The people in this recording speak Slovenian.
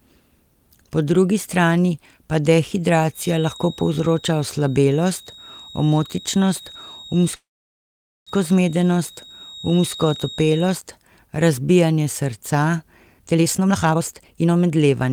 Po drugi strani pa dehidracija lahko povzroča oslabelost, omotičnost, umsko zmedenost, umsko otopelost, razbijanje srca, telesno mlahavost in omedlevanje.